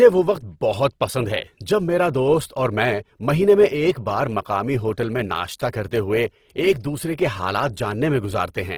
وہ وقت بہت پسند ہے جب میرا دوست اور میں مہینے میں ایک بار مقامی ہوٹل میں ناشتہ کرتے ہوئے ایک دوسرے کے حالات جاننے میں گزارتے ہیں۔